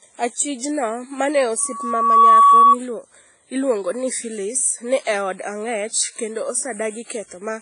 Achijno ma neen osiepne ma nyako ma iluongo ni Phylis, ni e od ang’ech kendo osedagi ketho ma